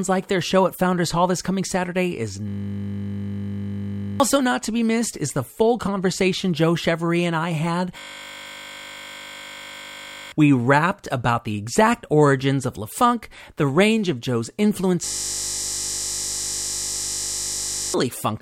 like their show at Founders Hall this coming Saturday is not Also, not to be missed is the full conversation Joe Chevarie and I had, We rapped about the exact origins of Lefunk, the range of Joe's influences, really funk